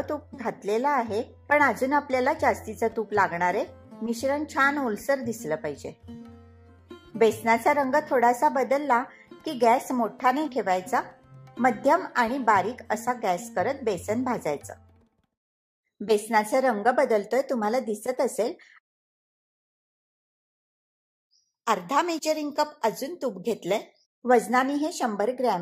तूप घातलेलं आहे पण अजून आपल्याला जास्तीचं तूप लागणार आहे मिश्रण छान ओलसर दिसलं पाहिजे बेसनाचा रंग थोडासा बदलला की गॅस मोठाने ठेवायचा मध्यम आणि बारीक असा गॅस करत बेसन भाजायचं बेसनाचा रंग बदलतोय तुम्हाला दिसत असेल अर्धा मेजरिंग कप अजून तूप घेतलंय वजनाने हे शंभर ग्रॅम